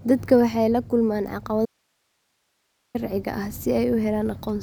Dadku waxay la kulmaan caqabado sharciga ah si ay u helaan aqoonsi.